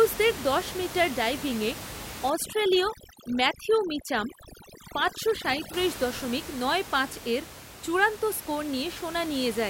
পুরুষদের দশ মিটার ডাইভিংয়ে অস্ট্রেলীয় ম্যাথিউ মিচ্যাম পাঁচশো সাঁইতিরিশ দশমিক নয় পাঁচের চূড়ান্ত স্কোর নিয়ে সোনা নিয়ে যায়।